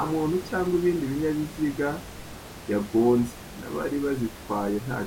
muntu cyangwa ibindi binyabiziga yagonze n’abari bazitwaye ntacyo